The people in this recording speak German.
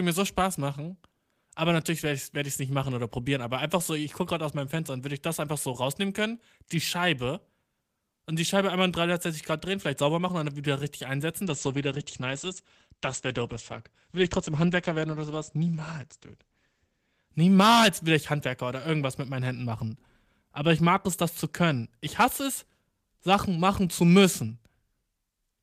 mir so Spaß machen. Aber natürlich werde ich es werd nicht machen oder probieren. Aber einfach so, ich gucke gerade aus meinem Fenster und würde ich das einfach so rausnehmen können, die Scheibe. Und die Scheibe einmal in 360 Grad drehen, vielleicht sauber machen und dann wieder richtig einsetzen, dass es so wieder richtig nice ist. Das wäre dope as fuck. Will ich trotzdem Handwerker werden oder sowas? Niemals, dude. Niemals will ich Handwerker oder irgendwas mit meinen Händen machen. Aber ich mag es, das zu können. Ich hasse es, Sachen machen zu müssen.